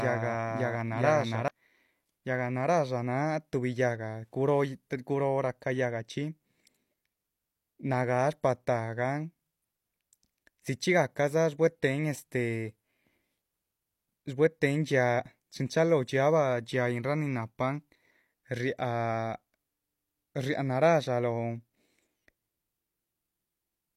yahga, yahga narasha, yahga narasha náha tuh tuhbi yáhga guróho rahca yágachxi. nagáa shbatahgan, dzichxí gahcadza shbuéhetehen este shbuéhetehen dxiáa chin chalóho dxiábah dxiáayin nin nahpan riáha riáha narasha lóhon